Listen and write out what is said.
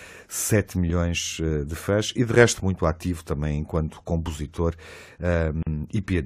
7 milhões eh, de fãs e, de resto, muito ativo também enquanto compositor um, ehm, e